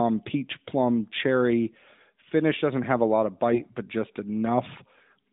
peach, plum, cherry. Finish doesn't have a lot of bite, but just enough.